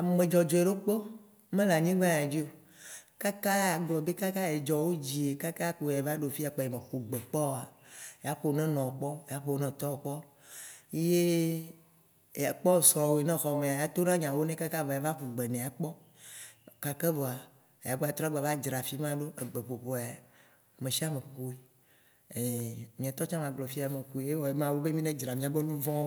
amedzɔdzɔe ɖokpe me le agnigbã ya dzi o. Kaka ya gblɔ be, kaka ye dzɔ wodzi ye kaka kpo ye va ɖo fiya via kpoa ye me ƒogbe kpɔ oa, ya ƒo ne nɔwò kpɔ, ya ƒo ne tɔwò kpɔ. Ye kpɔ srɔ̃wò ne xɔmea, ya tona nyawo nɛ kaka vɔa yava ƒogbe nɛ kpɔ. Gake voa ya gba trɔ va dzra fima ɖo, egbe ƒoƒoa, mesiame ƒoe. Nye ŋtɔtsã ma gblɔ fiya be meƒoe, ye wɔ Mawu be mì ne dzra mìabe nuvɔwo